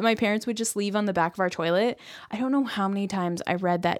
my parents would just leave on the back of our toilet. I don't know how many times I read that